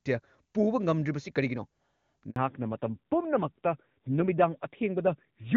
ꯄꯨꯕ ꯉꯝꯗ꯭ꯔꯤꯕꯁꯤ ꯀꯔꯤꯒꯤꯅꯣ? ꯅꯍꯥꯛꯅ ꯃꯇꯝ ꯄꯨꯝꯅꯃꯛꯇ ꯅꯨꯃꯤꯗꯥꯡ ꯑꯊꯦꯡꯕꯗ